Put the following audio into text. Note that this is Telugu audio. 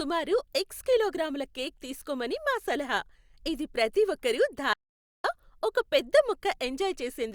సుమారు ఎక్స్ కిలోగ్రాముల కేక్ తీస్కోమని మా సలహా. ఇది ప్రతి ఒక్కరూ ఒక పెద్ద ముక్క ఎంజాయ్ చేసేందుకు